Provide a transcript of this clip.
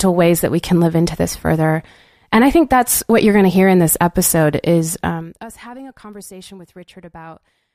ways that we can live into this further. And I think that's what you're going to hear in this episode is um, us having a conversation with Richard about